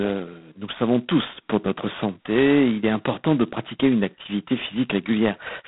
euh, nous savons tous, pour notre santé, il est important de pratiquer une activité physique régulière.